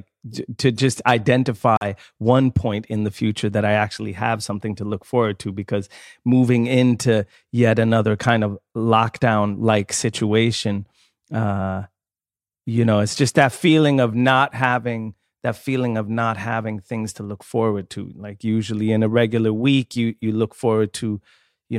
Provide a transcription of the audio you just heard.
to just identify one point in the future that I actually have something to look forward to because moving into yet another kind of lockdown like situation, uh, you know, it's just that feeling of not having that feeling of not having things to look forward to. Like usually in a regular week, you you look forward to, you